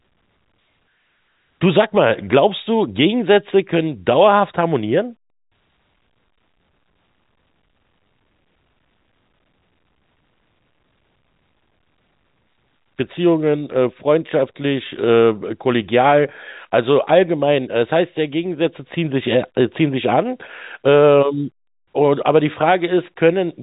Du sag mal, glaubst du, Gegensätze können dauerhaft harmonieren? Beziehungen, äh, freundschaftlich, äh, kollegial, also allgemein. Äh, Das heißt, ja, Gegensätze ziehen sich, äh, äh, ziehen sich an. Ähm, und, aber die Frage ist, können